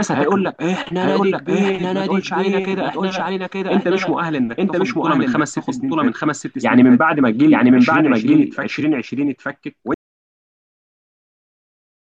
الناس هتاكله هيقول لك احنا نادي كبير ما تقولش علينا كده احنا لا. انت مش مؤهل انك تاخد بطوله من خمس ست سنين فاتوا يعني من بعد ما الجيل 2020 اتفك وانت بطوله